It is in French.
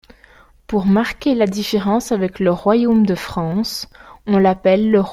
Pour marquer la différence avec le Royaume de France, on l'appelle